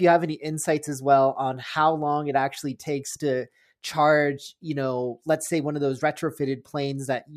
you have any insights as well on how long it actually takes to charge, you know, let's say one of those retrofitted planes that,